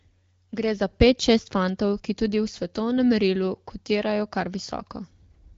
Gre za pet, šest fantov, ki tudi v svetovnem merilu kotirajo kar visoko.